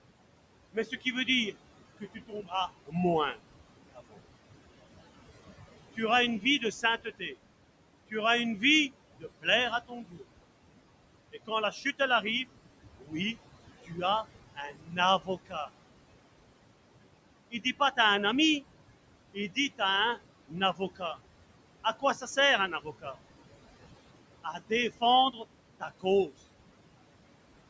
mais ce qui veut dire que tu tomberas moins qu'avant. Tu auras une vie de sainteté. Tu auras une vie de plaire à ton Dieu. Et quand la chute elle arrive, oui, tu as un avocat. Il dit pas tu as un ami, il dit tu as un avocat. À quoi ça sert un avocat À défendre ta cause.